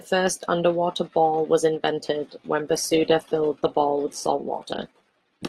first underwater ball was invented when Bersuda filled the ball with saltwater.